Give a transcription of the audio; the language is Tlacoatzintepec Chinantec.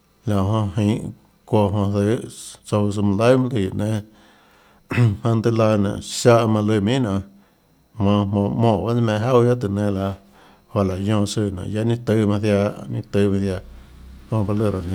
Laã jonã jinhå çuoã jonå zøhê tsouã tsøã manã laihà mønâ lùã guióå nénâ jmaønâ mønâ tøhê laã nénå ziáhã manã lùã minhà nionê jmonå jmonå monè bahâ tsùà meinhâ jauà guiohà tùhå nénâ laã juáhã láhã guionã tsøã nonê guiaâ ninâ tùâ manã ziaã jonã bahâ lùã raã